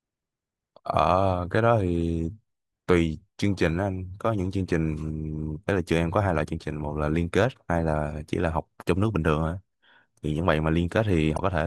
ở cái đó thì tùy chương trình á anh có những chương trình đấy là trường em có hai loại chương trình một là liên kết hai là chỉ là học trong nước bình thường thôi thì những bạn mà liên kết thì họ có thể